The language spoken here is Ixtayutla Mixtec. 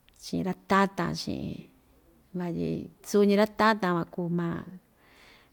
chi'in ra‑tatan chi'in vatyi suu‑ñi ra‑tatan van kuu ma